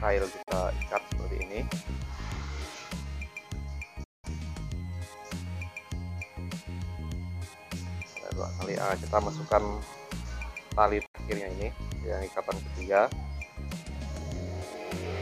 kail kita ikat seperti ini dua kali A ah, kita masukkan tali terakhirnya ini yang ikatan ketiga hmm,